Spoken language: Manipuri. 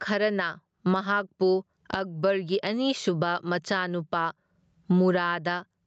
ꯈꯔꯅ ꯃꯍꯥꯛꯄꯨ ꯑꯛꯕꯔꯒꯤ ꯑꯅꯤꯁꯨꯕ ꯃꯆꯥꯅꯨꯄꯥ ꯃꯨꯔꯥꯗ